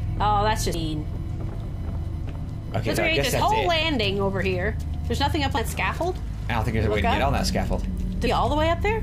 Oh, that's just mean. Okay, Let's so create this whole it. landing over here. There's nothing up on that scaffold? I don't think there's a way to up. get on that scaffold. Did, we all the way up there?